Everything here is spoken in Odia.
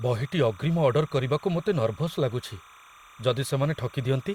ବହିଟି ଅଗ୍ରିମ ଅର୍ଡର କରିବାକୁ ମୋତେ ନର୍ଭସ୍ ଲାଗୁଛି, ଯଦି ସେମାନେ ଠକି ଦିଅନ୍ତି?